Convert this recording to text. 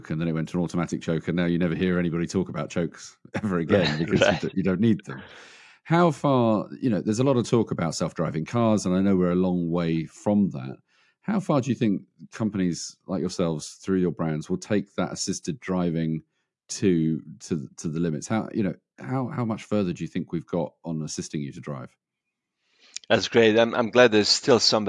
and then it went to an automatic choke, and now you never hear anybody talk about chokes ever again because right. you, do, you don't need them. How far, you know, there's a lot of talk about self-driving cars, and I know we're a long way from that. How far do you think companies like yourselves, through your brands, will take that assisted driving to to to the limits. How you know how how much further do you think we've got on assisting you to drive? That's great. I'm, I'm glad there's still somebody